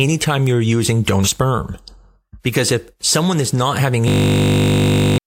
anytime you're using donor sperm. Because if someone is not having